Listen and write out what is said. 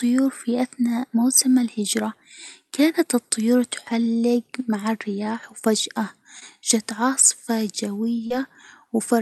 الطيور في أثناء موسم الهجرة، كانت الطيور تحلج مع الرياح، وفجأة جَت عاصفة جوية